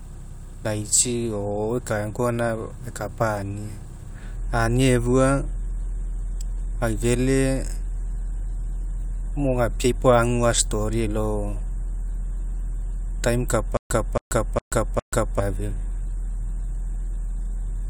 laitsi o o'o gaina ekae koa aga ani'i. Ani'i efua aufele, mo gapiai puo agu a'story elao time kapa afeu.